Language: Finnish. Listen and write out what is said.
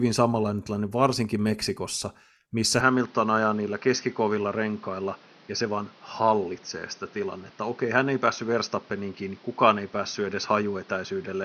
hyvin samanlainen tilanne, varsinkin Meksikossa, missä Hamilton ajaa niillä keskikovilla renkailla – ja se vaan hallitsee sitä tilannetta. Okei, hän ei päässyt Verstappenin kiinni, kukaan ei päässyt edes hajuetäisyydelle